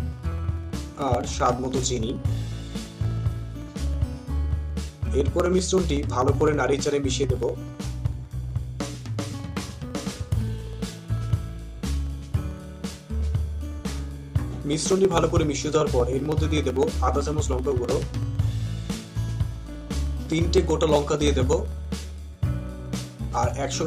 আর স্বাদ মতো চিনি এরপরে মিশ্রণটি ভালো করে নাড়িয়ে চাড়ে মিশিয়ে দেবো মিশ্রণটি ভালো করে মিশিয়ে দেওয়ার পর এর মধ্যে দিয়ে দেবো আধা চামচ লঙ্কা গুঁড়ো তিনটে গোটা লঙ্কা দিয়ে দেব আর একশো